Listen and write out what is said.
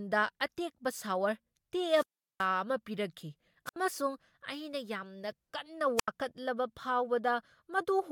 ꯑꯇꯦꯛꯄ ꯁꯥꯋꯔ ꯇꯦꯛꯑꯕ ꯑꯃ ꯄꯤꯔꯛꯈꯤ ꯑꯃꯁꯨꯡ ꯑꯩꯅ ꯌꯥꯝꯅ ꯀꯟꯅ ꯋꯥꯀꯠꯂꯕ ꯐꯥꯎꯕꯗ ꯃꯗꯨ